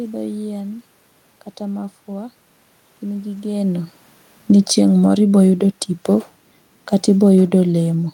ipidho yien kata mafua, in gi geno, ni chieng' moro ibiro yudo tipo kata ibiro yudo olemo.